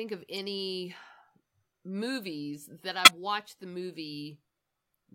think of any movies that I've watched the movie